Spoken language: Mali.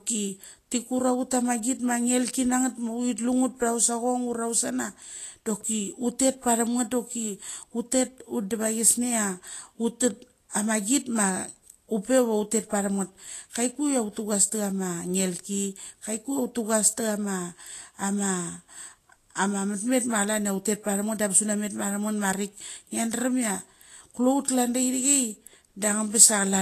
doki thi kur aut ma git ma ngel ki na ngeth ma uthi tlunget pra usong, ura usana dok doki ut tet pathem ngath doki ut tet ut de va chisnia, ut tut ama git ma upe ma utet parthem geth. Kaiku ia uttugas takama ngelki. Kaiku ia ut tugasta kama mutmet ma klan ia ut tet pathem geth da bes una met pathem gut marik. Ngiadrumia klout klan da ithikai da anabes ia klan